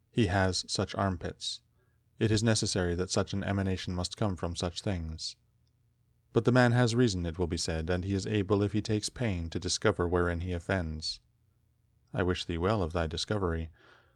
he has such armpits. It is necessary that such an emanation must come from such things. But the man has reason, it will be said, and he is able, if he takes pain, to discover wherein he offends. I wish thee well of thy discovery.